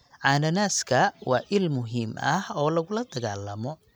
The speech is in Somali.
Cananaaska waa il muhiim ah oo lagula dagaallamo